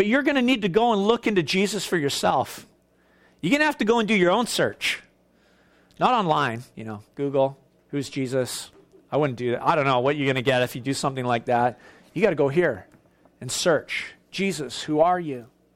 but you're going to need to go and look into Jesus for yourself. You're going to have to go and do your own search. Not online, you know, Google, who's Jesus? I wouldn't do that. I don't know what you're going to get if you do something like that. You got to go here and search. Jesus, who are you?